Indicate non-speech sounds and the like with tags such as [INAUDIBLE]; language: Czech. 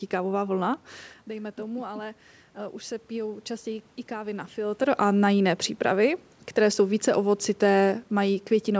kávová vlna, dejme tomu, [LAUGHS] ale uh, už se pijou častěji i kávy na filtr a na jiné přípravy, které jsou více ovocité, mají květinové